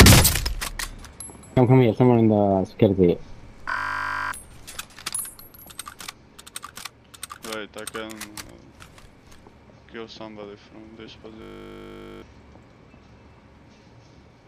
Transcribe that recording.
Come, come here. Someone in the security. Wait, I can kill somebody from this position.